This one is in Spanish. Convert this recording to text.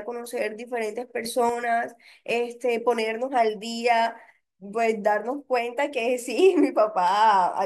conocer diferentes personas, este, ponernos al día, pues darnos cuenta que sí, mi papá